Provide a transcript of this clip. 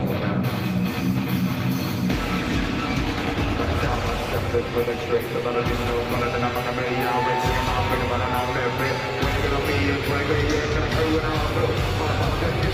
home now. That's how I step this living straight, cause I don't even know if I'm